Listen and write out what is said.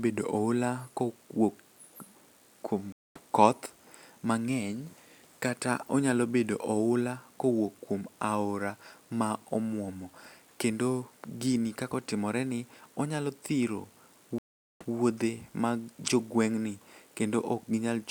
bedo oula kowuok kuom koth mang'eny kata onyalo bedo oula kowuok kuom aora ma omuomo, kendo gini kakotimoreni onyalo thiro wuodhe mag jogweng'ni kendo okginyal